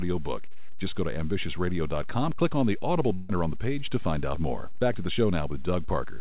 audiobook. Just go to ambitiousradio.com, click on the Audible banner on the page to find out more. Back to the show now with Doug Parker.